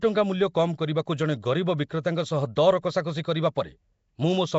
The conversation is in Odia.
ଟଙ୍କା ମୂଲ୍ୟ କମ୍‌ କରିବାକୁ ଜଣେ ଗରିବ ବିକ୍ରେତାଙ୍କ ସହ ଦର କଷାକଷି କରିବା ପରେ ମୁଁ ମୋ